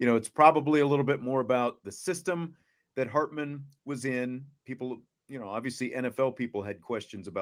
you know, it's probably a little bit more about the system that Hartman was in. People, you know, obviously NFL people had questions about